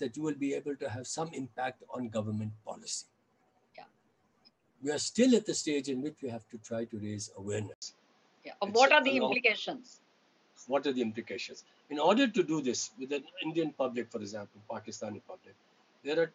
that you will be able to have some impact on government policy. Yeah. We are still at the stage in which we have to try to raise awareness. Yeah. What are the implications? What are the implications? In order to do this with an Indian public, for example, Pakistani public, there are